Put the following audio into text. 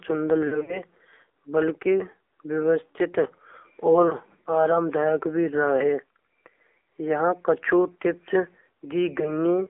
सुंदर लगे बल्कि व्यवस्थित और आरामदायक भी रहे। यहाँ कुछ टिप्स दी गई